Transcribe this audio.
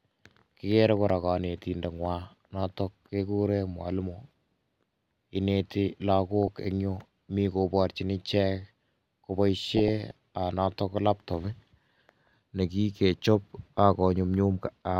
ii kigere kora kanetindet nywaany notoon kigureen mwalimuu inetii lagook en yuu Mii korporjiin icheek kobaisheen not ko laptop negikechaap ago nyunyum